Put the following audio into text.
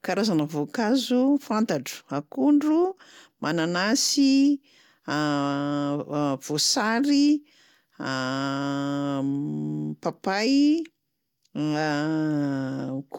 Karazana voankazo fantatro: akondro, mananasy, voasary, papay, goavy,